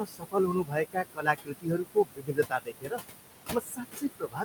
सफल हुनुभएका कलाकृतिहरूको विविधता देखेर म साँच्चै प्रभावित